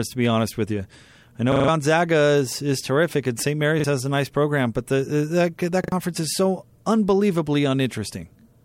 To be honest with you, I know Gonzaga is, is terrific and St. Mary's has a nice program, but the that that conference is so unbelievably uninteresting.